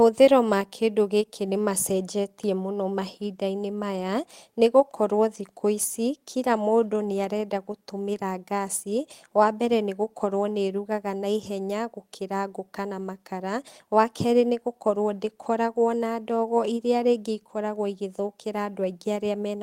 Mahũthĩro ma kindũ gĩkĩ nĩmacenjetie mũno mahinda-inĩ maya, nĩgũkorwo thikũ ici, kira mũndũ nĩarenda gũtũmĩra ngaic, wa mbere, nĩgũkorwo nĩ irugaga na ihenya gũkĩra ngũ kana makara, wa kerĩ, nĩ gũkorwo ndĩkoragwo na ndogo ĩrĩa rĩngĩ ikoragwo igĩthũkĩra andũ aingĩ arĩa mena